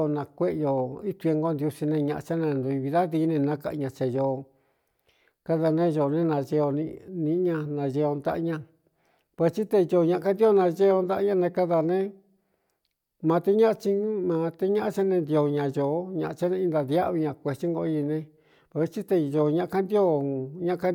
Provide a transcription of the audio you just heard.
na kuéꞌe o ítuiengo ntiusí ne ñaꞌa tá ne ntui vi dádií ne nakaꞌa ña teeñoo káda ne ño ne nañee o nīꞌi ña nañee o ntaꞌa ña vētsí te ñoo ñaka ntío nañee o ntaꞌa ñá ne kádaā ne mate ñaa tsin mate ñaꞌa sá ne ntio ña ñōo ñāꞌa tá ne intadiáꞌvi ña kuētsí ngo i ne vetsí te īño ñaka ntío ñakantío